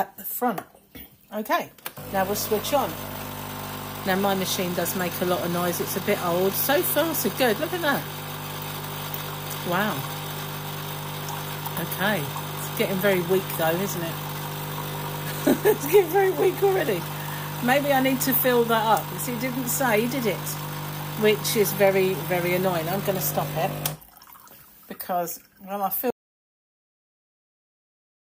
at the front. Okay, now we'll switch on. Now my machine does make a lot of noise. It's a bit old. So far, so good. Look at that. Wow. Okay. It's getting very weak though, isn't it? it's getting very weak already. Maybe I need to fill that up. See, he didn't say, did it? Which is very, very annoying. I'm going to stop it. Because, well, I feel enough.